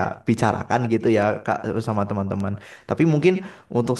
bicarakan gitu ya, Kak, sama teman-teman. Tapi mungkin untuk